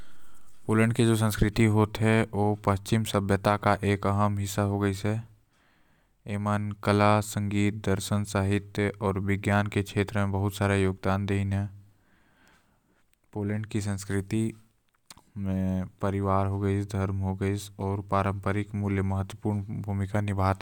पोलैंड के जो संस्कृति होएल ओ पश्चिम सभ्यता के बहुत अहम हिस्सा हो गइस है। ईमान कला संगीत दर्शन आऊ कला के क्षेत्र में बहुत सारा योगदान दिन है।